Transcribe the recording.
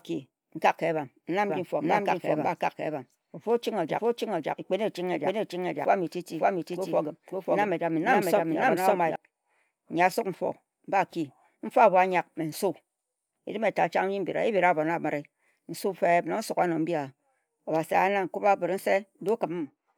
mba-ki-nkak ka ebam ofu ochingha-ojak, ekpin ejak ochi, ka-ofu-am-bi titi nam eyim, nam nsop nyi abon-ayuma-ayip, nyi asok nfo, nam mba-ki mfo-aboh a-nyak nsu. ejum etat chang. Ebria abon a-merie nsu fe-eb non nsuk ano-embi, nkak-gha agore se, nse do kim,